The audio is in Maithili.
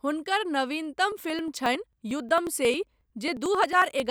हुनकर नवीनतम फिल्म छनि युद्धम सेई, जे दू हजार